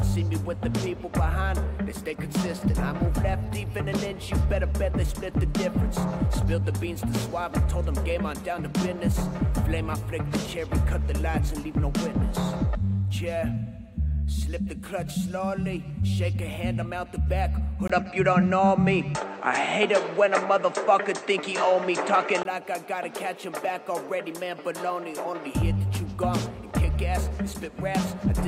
see me with the people behind, they stay consistent. I move left in, an inch, you better bet they split the difference. Spilled the beans to Swahv and told them game on down to business. Flame, I flick the cherry, cut the lights and leave no witness. Yeah. Slip the clutch slowly, shake a hand, I'm out the back. Hood up, you don't know me. I hate it when a motherfucker think he owe me. Talking like I gotta catch him back already, man. Baloney, only hit that you gone. And kick ass, and spit raps. I